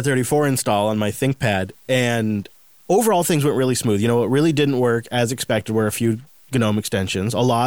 34 install on my ThinkPad and overall things went really smooth. You know, what really didn't work as expected were a few GNOME extensions. A lot